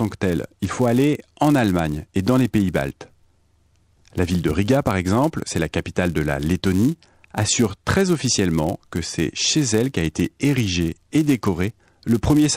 tant que tel, il faut aller en Allemagne et dans les pays baltes. La ville de Riga, par exemple, c'est la capitale de la Lettonie, assure très officiellement que c'est chez elle qu'a été érigé et décoré le premier